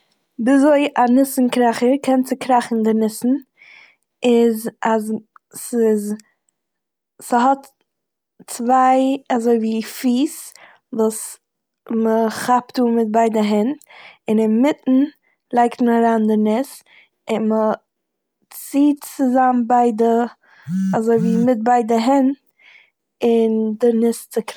וויזוי א ניסען קראכער קען צוקראכן די ניסען איז אז מ'- ס'איז- ס'האט צוויי אזויווי פיס וואס מ'כאפט אן מיט ביידע הענט און אינמיטן לייגט מען אריין די ניס און מ'ציט צוזאם ביידע אזויווי מיט ביידע הענט און די ניס